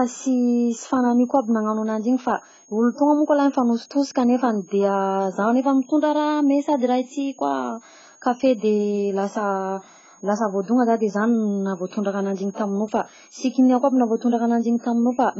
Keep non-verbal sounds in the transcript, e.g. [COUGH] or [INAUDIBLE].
sy [HESITATION] sy fanahigniako aby nagnano ananjy igny, f olo toagna monko lahy mifanositosika nefa de [HESITATION] zah nefa mitondra raha mey sady raha ty koa kage de lasa lasa voadogna zah de zany no nahavoatondraka ananjy igny taminao, fa sy kinihako aby nahavoatondraka ananjy iny taminao fa